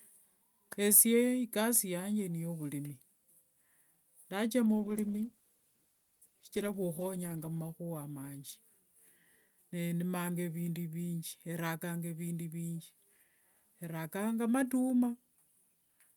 Esye inamba yanje niyovurimi ndachama vurimi shichira vukhonyanga mumakhuwa manji, nendimanga vindu vinji, erakanga vindu vinji, erakanga matumwa,